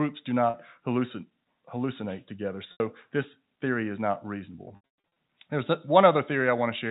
groups do not hallucin- hallucinate together. So this theory is not reasonable. There's one other theory I want to